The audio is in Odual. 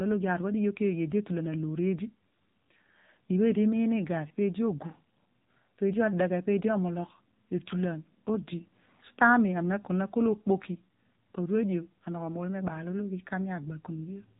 etolan aloor eedi ibha eedi imiin igarri, peedi ogu, peedi odeghe, peedi omologh etulan odi ta ami, ani na kol akol okpoki orue dio anogho mooy neebaalologhi kami agba akunughi o.